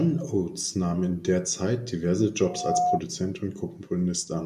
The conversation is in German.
John Oates nahm in der Zeit diverse Jobs als Produzent und Komponist